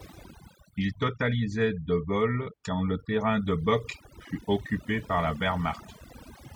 Il totalisait de vol quand le terrain de Buc fut occupé par la Wehrmacht.